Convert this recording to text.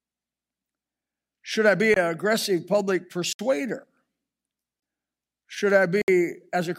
Should I be an aggressive public persuader? Should I be, as a